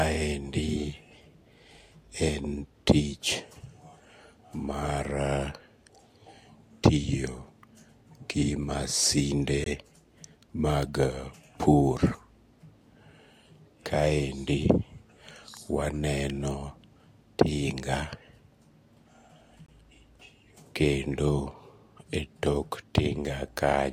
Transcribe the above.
Maendi en tich mar tiyo gimasinde mag pur, kaendi waneno tinga kendo e tok tinga kanyo